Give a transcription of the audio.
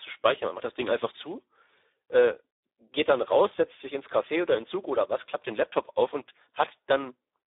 zu speichern, man macht das Ding einfach zu, äh, geht dann raus, setzt sich ins Café oder in Zug oder was, klappt den Laptop auf und hat dann,